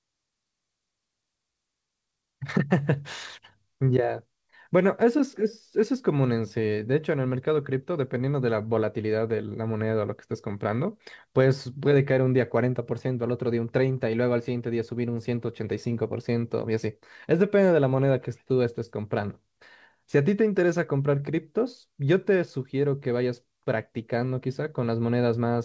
Ya. Bueno, eso es, es- eso es común en sí. De hecho, en el mercado cripto, dependiendo de la volatilidad de la moneda o lo que estés comprando, pues puede caer un día 40% al otro día un 30% y luego al siguiente día subir un ciento ochenta y cinco por ciento y así. Es depende de la moneda que tú estés comprando. Si a ti te interesa comprar criptos, yo te sugiero que vayas practicando quizá con las monedas más,